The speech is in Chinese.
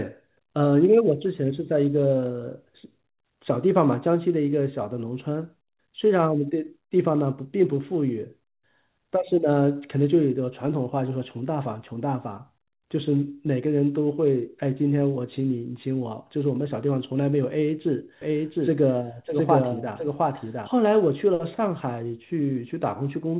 呃，因为我之前是在一个是小地方嘛，江西的一个小的农村，虽然我们的地方呢不并不富裕，但是呢，可能就有一个传统话，就说“穷大方，穷大方”，就是每个人都会，哎，今天我请你，你请我，就是我们小地方从来没有 AA 制这个这个话题的。后来我去了上海去去打工去工